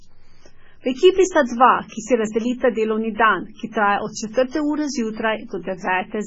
V ekipi sta dva, ki si razdelita delovni dan, ki traja od četrte ure zjutraj do devete